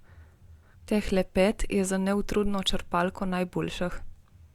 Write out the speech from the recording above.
Tehle pet je za neutrudno črpalko najboljših.